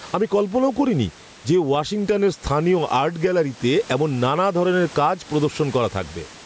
আমি কল্পনাও করিনি যে ওয়াশিংটনের স্থানীয় আর্ট গ্যালারিতে এমন নানা ধরনের কাজ প্রদর্শন করা থাকবে!